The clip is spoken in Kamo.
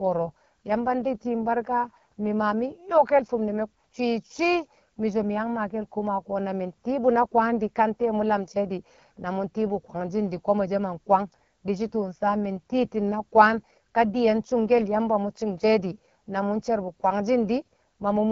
ko̱ro̱, yamba ndi̱kti̱yṵm barka mi̱ ma mi nyo̱ke̱l fi̱m ne̱ me̱ swi swi̱ mi̱ so̱ mi̱ yang maake̱l koma ko̱ na mi̱ nti̱i̱bṵ na kwaan di̱ ka nte̱e̱ mṵ lamshe̱ di̱ na mṵ nti̱i̱ bṵ kwangshi̱n di̱ koma she̱ ma Kwang, dishi̱ tṵṵ sa mi̱ ti̱i̱ti̱n na kwan ka di̱ye̱n sṵngke̱l yamba mṵ sung she̱ di̱ na mṵ she̱r bṵ kwangshi̱n di̱ ma mṵ